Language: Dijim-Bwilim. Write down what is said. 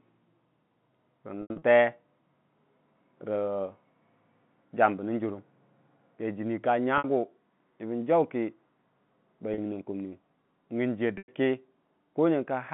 re namte ra jambə nəng jurʊm yini ka nyagu yəbəu jam kə ba yənnəng kumniyu, jiya dək kə ku nyənki